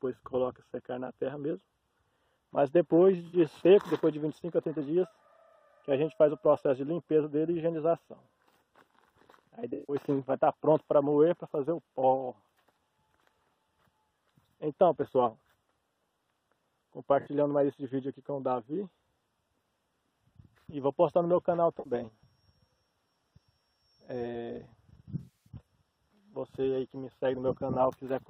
depois coloca secar na terra mesmo. Mas depois de seco, depois de 25 a 30 dias, que a gente faz o processo de limpeza dele e higienização. Aí depois sim vai estar pronto para moer para fazer o pó. Então, pessoal, compartilhando mais esse vídeo aqui com o Davi. E vou postar no meu canal também. É... Você aí que me segue no meu canal, quiser